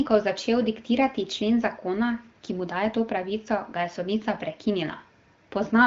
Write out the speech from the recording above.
začel diktirati člen zakona, ki mu daje to pravico, ga je sodnica prekinila: 'Poznam